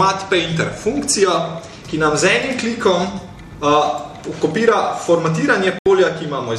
format Painter funkcijo, ki nam z enim klikom uh, kopira formatiranje polja, ki imamo